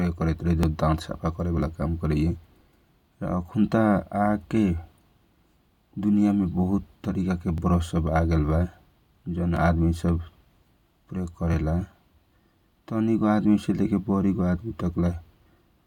होइत रहे जौन दात साफा करेके काम कारइत रहे आ अ खुनता आके दुनिया मे बहुत प्रकार के ब्रछ छव आगेल बा तनिगो आदमी छे ले कर बडीगो आदमी सब